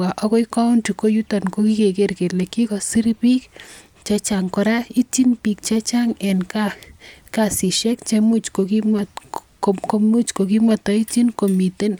agoi county ko yuton kogikeger kele kigosir biik chechang. Kora ityin biik chechang en gaa kasishek che imuch kogimata ityin komiten